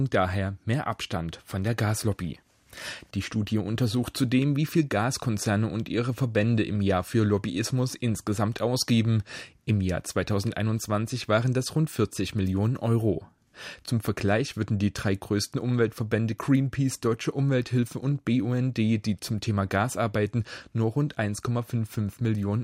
daher mehr Abstand von der Gaslobby. Die Studie untersucht zudem, wie viel Gaskonzerne und ihre Verbände im Jahr für Lobbyismus insgesamt ausgeben. Im Jahr 2021 waren das rund 40 Millionen Euro. Zum Vergleich würden die drei größten Umweltverbände Greenpeace, Deutsche Umwelthilfe und BUND, die zum Thema Gas arbeiten, nur rund 1,55 Millionen